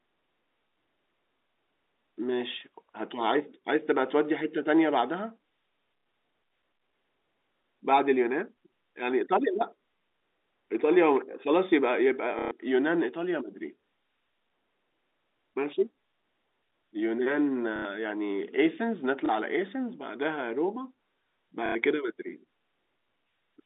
ماشي هتو عايز عايز تبقى تودي حتة تانية بعدها بعد اليونان يعني ايطاليا لا ايطاليا خلاص يبقى يبقى يونان ايطاليا مدريد ماشي يونان آه، يعني ايثنز نطلع على ايثنز بعدها روما بعد كده مدريد